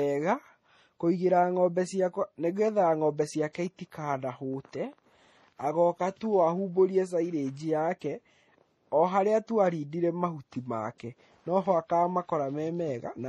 wega, kũigĩra ng'ombe ciake, nĩ getha ng'ombe ciake itikanahũte. Agoka tu ahumbũrie silage yake o haria tu arindire mahuti make, no ho akamakora me mega na